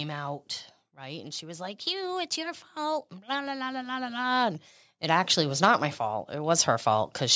out, right? And she was like, "You, it's your fault." La la la la la la la. it actually was not my fault. It was her fault because